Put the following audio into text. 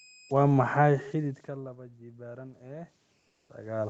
Waa maxay xididka labajibbaaran ee sagaal?